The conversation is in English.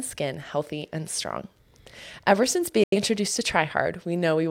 skin healthy and strong. Ever since being introduced to Trihard, we know we